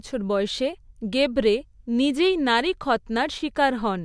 বছর বয়সে গেব্রে নিজেই নারী খৎনার শিকার হন।